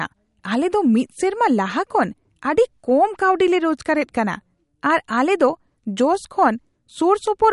! ᱟᱞᱮ ᱫᱚ ᱢᱤᱫ ᱥᱮᱨᱢᱟ ᱞᱟᱦᱟ ᱠᱷᱚᱱ ᱟᱹᱰᱤ ᱠᱚᱢ ᱠᱟᱹᱣᱰᱤ ᱞᱮ ᱨᱳᱡᱜᱟᱨ ᱮᱫ ᱠᱟᱱᱟ, ᱟᱨ ᱟᱞᱮ ᱫᱚ ᱡᱚᱥ ᱠᱷᱚᱱ ᱥᱳᱨᱥᱳᱯᱳᱨ